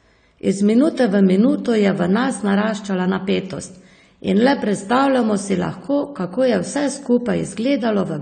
Iz minute v minuto je v nas naraščala napetost in le predstavljamo si lahko, kako je vse skupaj izgledalo v